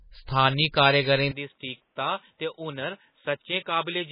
स्थानी कारीगरें दी सटीकता ते हुनर सच्चैं काबले-जिकर